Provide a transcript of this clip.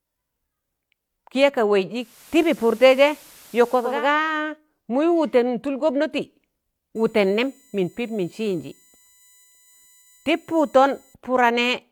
ki ya ka waiz ịk tibi pụr tẹijẹ yọkọt ga mụi wụtenụn tụl gomnati wụten nem min pip min siinji tib pụdtọn pụra ne